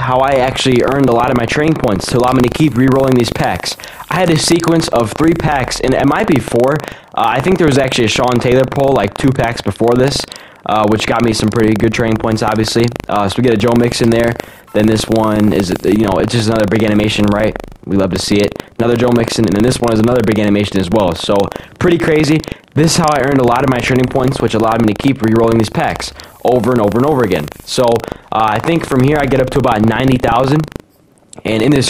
how I actually earned a lot of my training points to allow me to keep re-rolling these packs. I had a sequence of three packs, and it might be four. Uh, I think there was actually a Sean Taylor pull like two packs before this, uh, which got me some pretty good training points, obviously. Uh, so we get a Joe Mixon there. Then this one is, you know, it's just another big animation, right? We love to see it. Another Joe Mixon, and then this one is another big animation as well. So pretty crazy. This is how I earned a lot of my training points, which allowed me to keep re-rolling these packs over and over and over again. So uh, I think from here I get up to about ninety thousand and in this